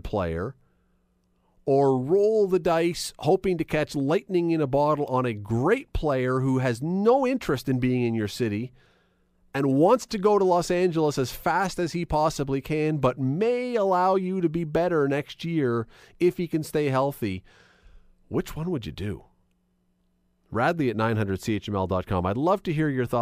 player? Or roll the dice hoping to catch lightning in a bottle on a great player who has no interest in being in your city and wants to go to Los Angeles as fast as he possibly can, but may allow you to be better next year if he can stay healthy which one would you do? Radley at 900CHML.com. I'd love to hear your thoughts